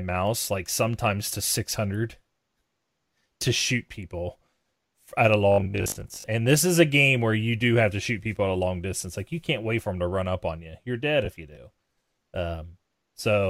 mouse like sometimes to 600 to shoot people at a long distance. And this is a game where you do have to shoot people at a long distance. Like you can't wait for them to run up on you. You're dead if you do. Um, so